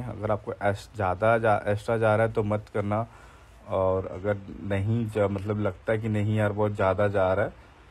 अगर आपको ज़्यादा जा एक्स्ट्रा जा रहा है तो मत करना और अगर नहीं जा मतलब लगता है कि नहीं यार बहुत ज़्यादा जा रहा है